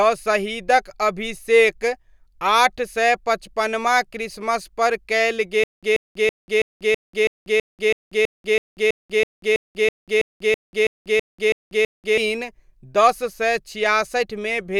शहीदक अभिषेक आठ सय पचपनमा क्रिसमसपर कयल गेल दिन दस सय छियासठिमे